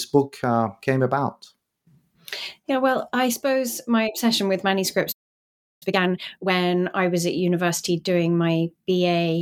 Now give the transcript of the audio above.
book uh, came about. Yeah, well, I suppose my obsession with manuscripts began when I was at university doing my BA